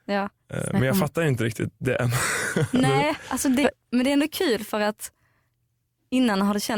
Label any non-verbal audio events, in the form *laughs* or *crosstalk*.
Ja. Eh, men jag fattar inte riktigt det än. *laughs* Nej, alltså det men det är ändå kul för att Innan har det känts